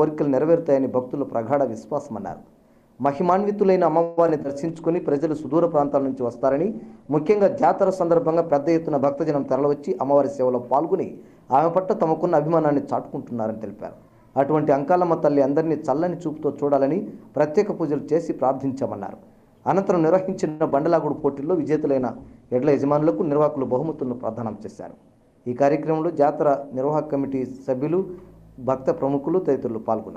కోరికలు నెరవేరుతాయని భక్తులు ప్రగాఢ విశ్వాసమన్నారు మహిమాన్వితులైన అమ్మవారిని దర్శించుకుని ప్రజలు సుదూర ప్రాంతాల నుంచి వస్తారని ముఖ్యంగా జాతర సందర్భంగా పెద్ద ఎత్తున భక్తజనం తెరలవచ్చి అమ్మవారి సేవలో పాల్గొని ఆమె పట్ల తమకున్న అభిమానాన్ని చాటుకుంటున్నారని తెలిపారు అటువంటి అంకాలమ్మ తల్లి అందరినీ చల్లని చూపుతో చూడాలని ప్రత్యేక పూజలు చేసి ప్రార్థించామన్నారు అనంతరం నిర్వహించిన బండలాగుడు పోటీల్లో విజేతలైన ఎడ్ల యజమానులకు నిర్వాహకులు బహుమతులను ప్రదానం చేశారు ఈ కార్యక్రమంలో జాతర నిర్వాహక కమిటీ సభ్యులు భక్త ప్రముఖులు తదితరులు పాల్గొన్నారు